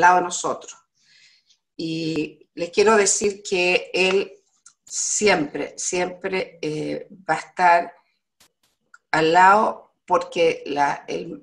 lado de nosotros. Y les quiero decir que él siempre, siempre eh, va a estar al lado porque el